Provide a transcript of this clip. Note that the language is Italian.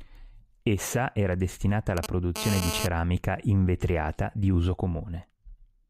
Essa era destinata alla produzione di ceramica invetriata di uso comune.